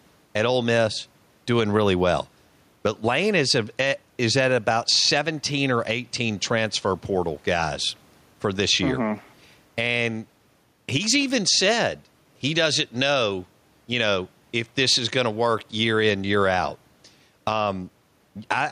at Ole Miss, doing really well. But Lane is a, eh, is at about 17 or 18 transfer portal guys for this year. Mm-hmm. And he's even said he doesn't know, you know, if this is going to work year in, year out. Um, I,